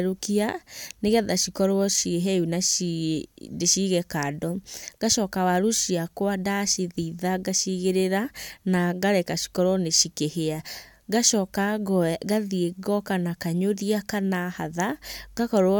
gũcitherũkia, nĩgetha cikorwo ciĩ hĩũ na ci ndĩcige kando. ngacoka waru ciakwa ndacithitha ngacigĩrĩra, na ngareka cikorwo nĩ cikĩhĩa, ngacoka ngathiĩ ngoka na kanyũrĩa kana hatha, ngakorwo